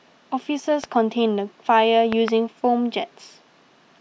officers contained the fire using foam jets